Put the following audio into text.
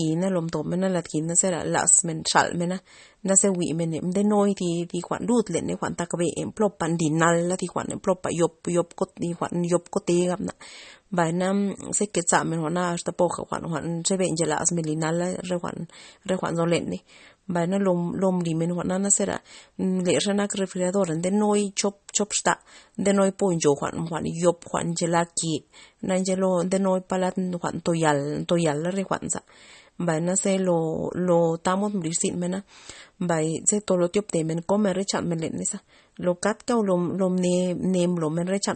ki'na lo mtob mena lad ki'za ze lazmen xalmena naze jwi'men ndenuy thi jwa'n lud leney len jwa'n ntakbe len popa nly nal thi jwa'n len popa yo'o popa yop jwa'n kotey gabna, mbay na ze kezamen na azta poja xe be mchelax mena nala re jwa'n re jwa'n nzo leney, mbay na lo mblimen jwa'na zera le xe nak refrigeradora nde nuy chop- chop xta' nde nuy po ncho ncho jwa'n yop jwa'n nchela ke na ncholon ndenuy palad ntoyal- ntoyala re jwa'nza mbay na ze lo ze lo tamod nlirzynmena mbay ze lo tyobtemen komen re chanmen leney lo kadka lo mn- mne blomen